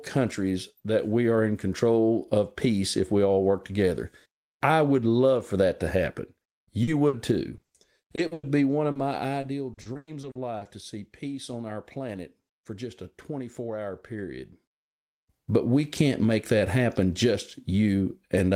countries that we are in control of peace if we all work together. I would love for that to happen. You would too. It would be one of my ideal dreams of life to see peace on our planet for just a 24 hour period. But we can't make that happen, just you and